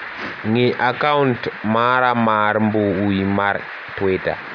ng'i akaunt mara mar mbui mar twita